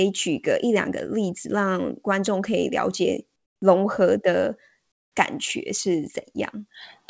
以举个一两个例子，让观众可以了解融合的感觉是怎样？